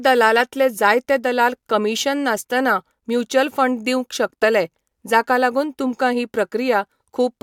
दलालांतले जायते दलाल कमिशन नासतना म्युच्युअल फंड दिवंक शकतले, जाका लागून तुमकां ही प्रक्रिया खूब